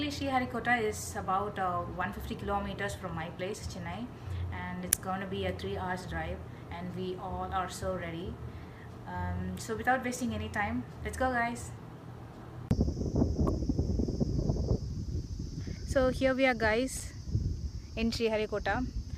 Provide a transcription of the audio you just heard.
Sriharikota is about uh, 150 kilometers from my place, Chennai and it's going to be a 3 hours drive and we all are so ready. Um, so without wasting any time, let's go guys! So here we are guys in Sriharikota.